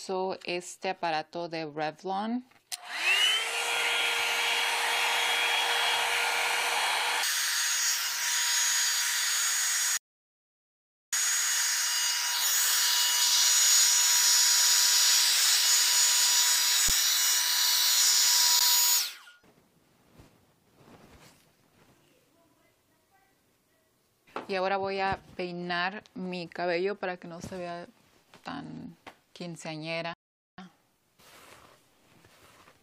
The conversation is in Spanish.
uso este aparato de Revlon. y ahora voy a peinar mi cabello para que no se vea tan quinceañera.